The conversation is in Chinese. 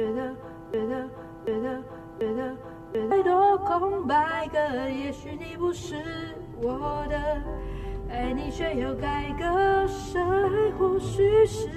太多空白格。也许你不是我的，爱你却又该割舍。或许是